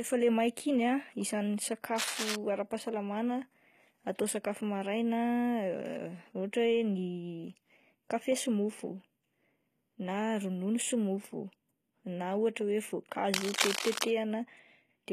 Rehefa ilay maika iny ah isan'ny sakafo aram-pahasalamana atao sakafo maraina ohatra hoe ny kafe sy mofo, na ronono sy mofo na ohatra hoe voankazo tetitetehina dia